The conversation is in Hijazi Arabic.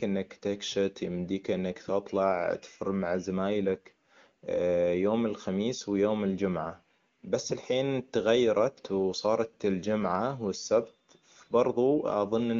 إنك تكشت يمديك انك تطلع تفرم عزمايلك. يوم الخميس ويوم الجمعة. بس الحين تغيرت وصارت الجمعة والسبت. برضو اظن